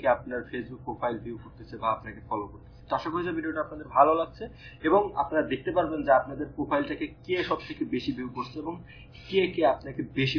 কে আপনার Facebook profile view করতেছে বা আপনাকে ফলো করতেছে তো আশা করি যে ভিডিওটা আপনাদের ভালো লাগছে এবং আপনারা দেখতে পারবেন যে আপনাদের প্রোফাইলটাকে কে সব থেকে বেশি ভিউ করছে এবং কে কে আপনাকে বেশি